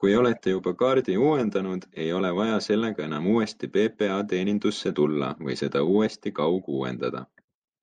Kui olete juba kaardi uuendanud, ei ole vaja sellega enam uuesti PPA teenindusse tulla või seda uuesti kauguuendada.